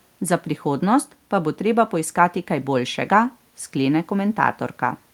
Za prihodnost pa bo treba poiskati kaj boljšega, sklene komentatorka.